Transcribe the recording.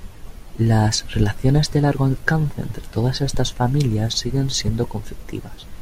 Las relaciones de largo alcance entre todas estas familias siguen siendo conflictivas.